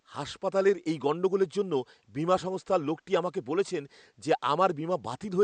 হাসপাতালের এই গণ্ডগোলের জন্য বীমা সংস্থার লোকটি আমাকে বলেছেন যে আমার বীমা বাতিল হয়ে